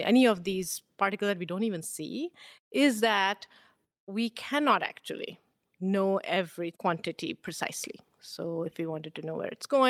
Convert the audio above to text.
of these particles that we don't even see, is that we cannot actually know every quantity precisely. So if we wanted to know where it's going,